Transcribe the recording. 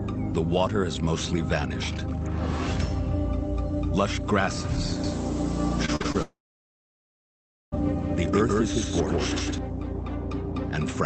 the water has mostly vanished. Lush grasses shriveled. The earth is scorched and